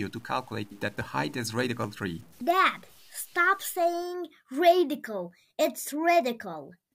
to calculate that the height is radical 3. Dad, stop saying radical. It's radical.